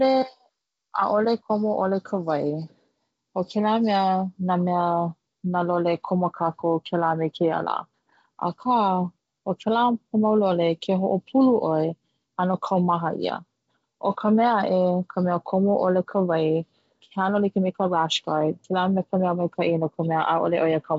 'a'ole komo 'ole ka wai kela na mea na lole komo kåkou kela me keia la aka o kela mau lole ke ho'opulu 'oe 'ano kaumaha ia, o ka mea a'e ka mea komo 'ole ka wai he 'ano like me ka rash guard kela ka mea maika'i 'a'ole 'oia